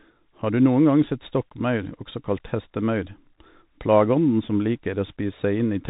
Har du noen gang sett stokkmaur, også kalt hestemaur, plageånden som liker å spise seg inn i